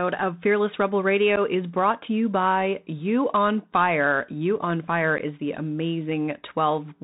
of Fearless Rebel Radio is brought to you by You on Fire. You on Fire is the amazing 12